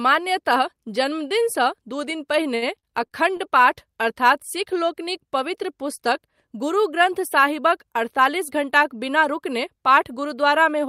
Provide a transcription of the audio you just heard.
सामान्यतः जन्मदिनसँ दू दिन पहिने अखण्ड पाठ अर्थात सिखलोकनिक पवित्र पुस्तक गुरु ग्रन्थ साहिबक अड़तालीस घणटाक बिना रुकने पाठ गुरूद्वारामे